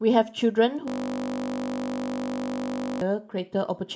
we have children who together greater opportunity